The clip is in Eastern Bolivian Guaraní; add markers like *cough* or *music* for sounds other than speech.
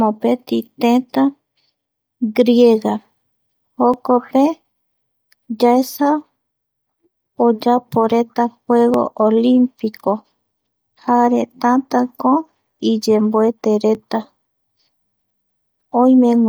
mopeti *noise* tëta *noise* griega, jokope yaesa *noise* oyaporeta juego olimpico *noise* jare tätäko *noise* iyemboetereta *noise* oime